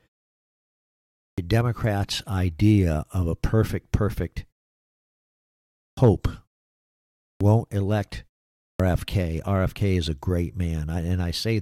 Democrats' idea of a perfect, perfect hope. won't elect RFK. RFK is a great man. I, and I say